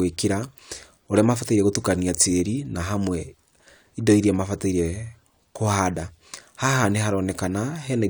gwikĩra, ũrĩa mabataire gũtukania tĩri na hamwe indo iria mabatairie kũhanda. Haha nĩharonekana he naindo